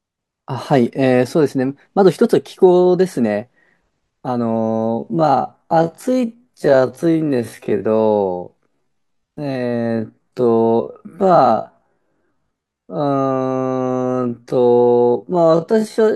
あはい。えーそうですね。まず一つは気候ですね。あのーまあ、暑いっちゃ暑いんですけど、えーっと、まあ、うーんと、まあ、私